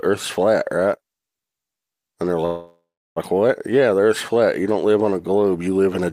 Earth's flat, right? And they're like, what? Yeah, there's flat. You don't live on a globe, you live in a